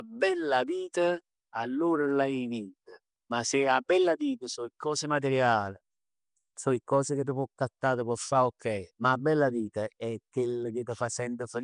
bella vit, allor l'hai vinta, ma se 'a bella vita song 'e cos materiali, sò 'e cos ca t' può accattà e fà ok. Ma 'a bella vita è chell ca t' fa sent